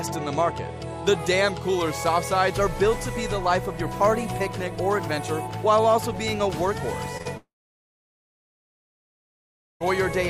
in the market. The Dam Cooler soft sides are built to be the life of your party, picnic, or adventure while also being a workhorse. your day